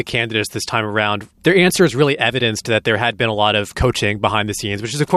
candidates this time around, their answers really evidenced that there had been a lot of coaching behind the scenes, which is, of